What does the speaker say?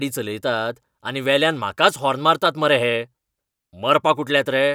चलयतात आनी वेल्यान म्हाकाच हॉर्न मारतात मरे हे. मरपाक उठल्यात रे?